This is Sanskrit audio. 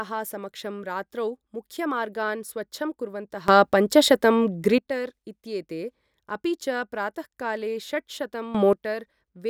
समक्षं रात्रौ मुख्यमार्गान् स्वच्छं कुर्वन्तः पञ्चशतं ग्रिटर् इत्येते अपि च प्रातःकाले षट्शतं मोटर्